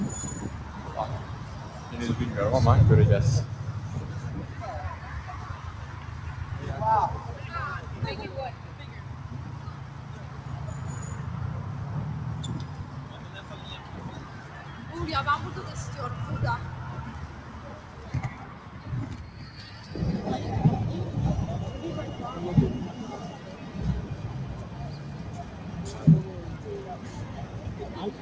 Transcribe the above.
bilmiyorum ama göreceğiz.